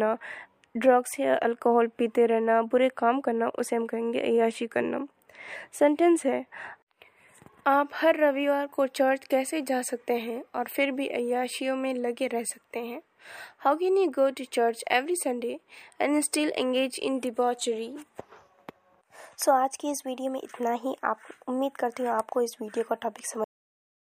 drugs या alcohol पीते रहना बुरे काम करना उसे हम कहेंगे अयाशी करना सेंटेंस है आप हर रविवार को चर्च कैसे जा सकते हैं और फिर भी अयाशियों में लगे रह सकते हैं how can you go to church every Sunday and still engage in debauchery so आज की इस वीडियो में इतना ही आप उम्मीद करती हूँ आपको इस वीडियो का टॉपिक समझ होगा